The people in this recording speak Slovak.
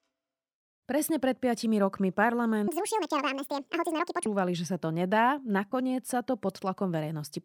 Presne pred 5 rokmi parlament zrušil Mečiarové amnestie. A hoci sme roky počúvali, že sa to nedá, nakoniec sa to pod tlakom verejnosti